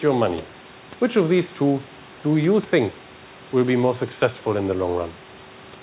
your money? Which of these two do you think will be more successful in the long run?